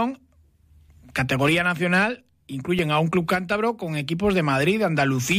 categoría nacional, incluyen a un club cántabro con equipos de Madrid, de Andalucía,